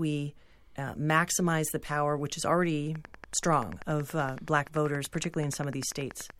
we uh, maximize the power, which is already strong of uh, black voters, particularly in some of these states?